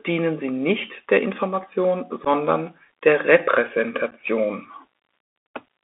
dienen sie nicht der Information, sondern der Repräsentation“.